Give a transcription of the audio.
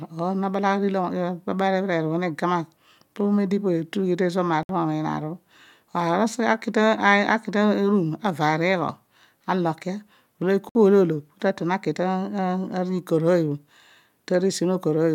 or olo na balagh mibhever obho ne gamagh po omeedi utalugghi tezo odi omaario momiin aelr obho asi aki ta aru unu mo vaay ariighọ oblo aknas ololo aloki, no to tom oki riila ikooy rooy obho, tariisi nokooy rooy